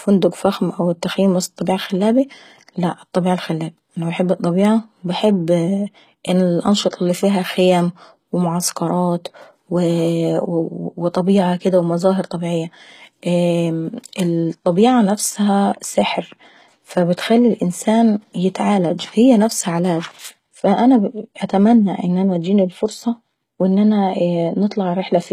فندق فخم او التخييم ف وسط طبيعة خلابي؟ لاءالطبيعة الخلابي. انا باحب الطبيعة وباحب الأنشطة اللي فيها خيم ومعسكرات وووو طبيعة كدا ومظاهر طبيعية. الطبيعة نفسها سحر فبتخلي الانسان يتعالج هي نفسها علاج فانا نتمنى اتجيلي الفرصة وان انا نطلع رحلة